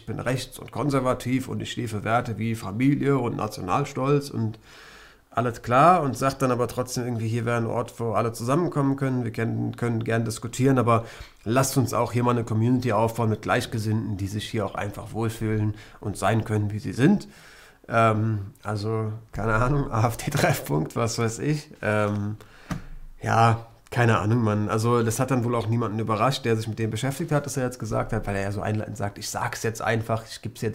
bin rechts und konservativ und ich stehe für Werte wie Familie und Nationalstolz und alles klar und sagt dann aber trotzdem irgendwie, hier wäre ein Ort, wo alle zusammenkommen können, wir können, können gern diskutieren, aber lasst uns auch hier mal eine Community aufbauen mit Gleichgesinnten, die sich hier auch einfach wohlfühlen und sein können, wie sie sind. Ähm, also, keine Ahnung, AfD-Treffpunkt, was weiß ich. Ähm, ja, keine Ahnung, Mann. Also das hat dann wohl auch niemanden überrascht, der sich mit dem beschäftigt hat, dass er jetzt gesagt hat, weil er ja so einleitend sagt, ich sag's jetzt einfach, ich gib's jetzt